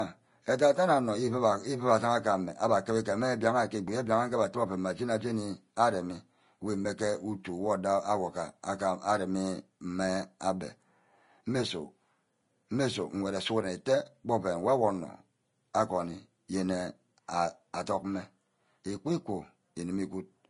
ayo edan-dani onor ifu abbe asaghen ke ane akibe igame mbiagha your ke abbe oven mma jeni-jeni aremi wu ímege utu wor odor awor agam aremi mme abbe mmisu. mmisu ingwed sughuren ite gba oven awor onor agoni yeni ah dugme. ikiku igume igude